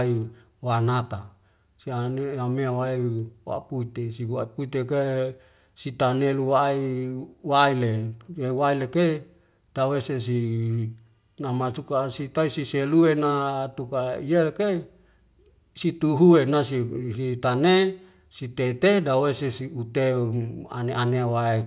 wanata siane amea wae wapuite siboit akuiteke sitane lu ai waile waile ke tawei sesi namatuka sitaisi siselue na tuka iyelekei situhue nasip i i sitane sitei tei dawei sisi uteum ane anea waek